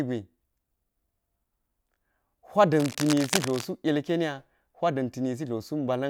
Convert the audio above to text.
nigwi, huidanti nisi tlo suk ilkeniya̱ huidanti nisi tlo suk ba̱la̱n